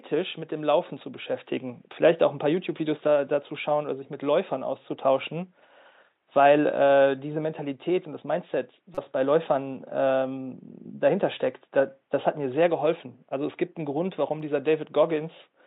mit dem Laufen zu beschäftigen. Vielleicht auch ein paar YouTube-Videos da, dazu schauen oder sich mit Läufern auszutauschen weil äh, diese Mentalität und das Mindset, was bei Läufern ähm, dahinter steckt, da, das hat mir sehr geholfen. Also es gibt einen Grund, warum dieser David Goggins,